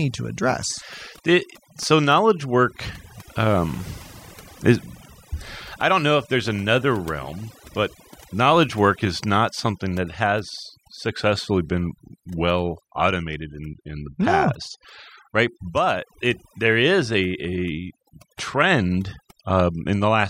need to address. so knowledge work um, is. I don't know if there's another realm, but knowledge work is not something that has successfully been well automated in, in the past, no. right? But it there is a, a trend um, in the last